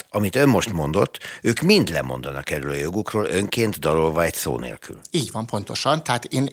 amit ön most mondott, ők mind lemondanak erről a jogukról, önként dalolva egy szó nélkül. Így van, pontosan. Tehát én